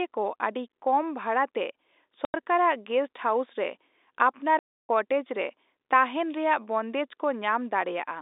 ᱠᱚ ᱟᱹᱰᱤ ᱠᱚᱢ ᱵᱷᱟᱲᱟ ᱛᱮ ᱥᱚᱨᱠᱟᱨᱟᱜ ᱜᱮᱥᱴ ᱦᱟᱣᱩᱥ ᱥᱮ ᱟᱯᱱᱟᱨᱟᱜ ᱠᱚᱴᱮᱡ ᱨᱮ ᱛᱟᱦᱮᱸᱱ ᱨᱮᱭᱟᱜ ᱵᱚᱱᱫᱮᱡ ᱠᱚ ᱧᱟᱢ ᱫᱟᱲᱮᱭᱟᱜᱼᱟ